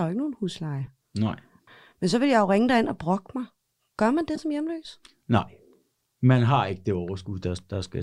jo ikke nogen husleje. Nej. Men så vil jeg jo ringe dig ind og brokke mig. Gør man det som hjemløs? Nej. Man har ikke det overskud, der, der skal